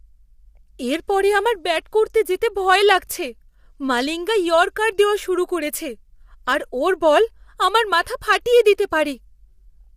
এর পরে আমার ব্যাট করতে যেতে ভয় লাগছে। মালিঙ্গা ইয়র্কার দেওয়া শুরু করেছে, আর ওর বল আমার মাথা ফাটিয়ে দিতে পারে।